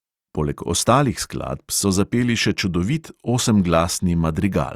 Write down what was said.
Poleg ostalih skladb so zapeli še čudovit osemglasni madrigal.